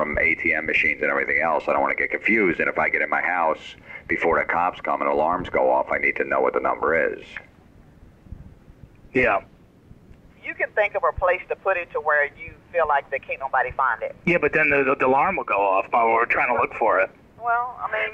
from ATM machines and everything else. I don't want to get confused. And if I get in my house before the cops come and alarms go off, I need to know what the number is. Yeah. You can think of a place to put it to where you feel like they can't nobody find it. Yeah, but then the, the, the alarm will go off while we're trying to look for it. Well, I mean.